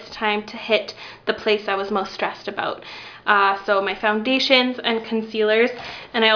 time to hit the place I was most stressed about. Uh, so my foundations and concealers. And I